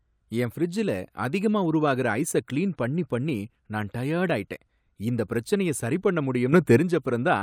என் ஃபிரிட்ஜ்ல அதிகமா உருவாகுற ஐஸ கிளீன் பண்ணி பண்ணி நான் டயர்டாயிட்டேன், இந்தப் பிரச்சனைய சரி பண்ண முடியும்னு தெரிஞ்சப்பறம் தான்